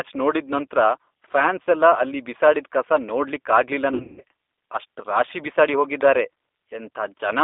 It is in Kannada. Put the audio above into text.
ಮ್ಯಾಚ್ ನೋಡಿದ್ ನಂತ್ರ ಫ್ಯಾನ್ಸೆಲ್ಲ ಅಲ್ಲಿ ಬಿಸಾಡಿದ್ ಕಸ ನೋಡ್ಲಿಕ್ಕಾಗ್ಲಿಲ್ಲ ನಂಗೆ, ಅಷ್ಟ್ ರಾಶಿ ಬಿಸಾಡಿ ಹೋಗಿದಾರೆ, ಎಂತ ಜನ